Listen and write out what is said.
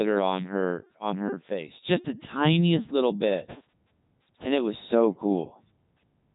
on her on her face, just the tiniest little bit, and it was so cool.